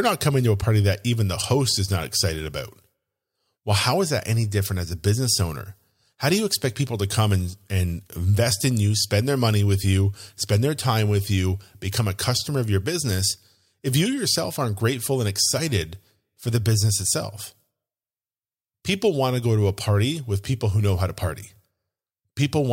not coming to a party that even the host is not excited about. Well, how is that any different as a business owner? How do you expect people to come and, and invest in you, spend their money with you, spend their time with you, become a customer of your business if you yourself aren't grateful and excited for the business itself? people want to go to a party with people who know how to party. People want